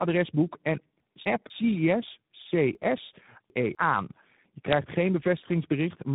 adresboek en app CES, CES aan. Je krijgt geen bevestigingsbericht,